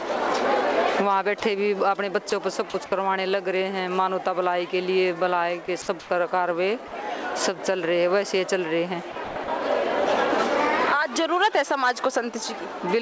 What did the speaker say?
वहाँ बैठे भी अपने बच्चों पर सब कुछ करवाने लग रहे हैं मानवता भलाई के लिए भलाई के सब कर कार्य सब चल रहे हैं वैसे चल रहे हैं आज ज़रूरत है समाज को संत जी की